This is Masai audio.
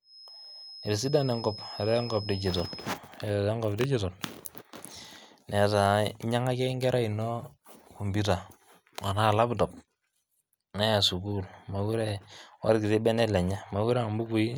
etosidana enkop etaa enkop dijital, ore etaa enkop dijital netaa inyang'aki ake enkerai ino komputa enaa laptop neya sukuul mokure orkiti bene lenye, mokure aa mbukui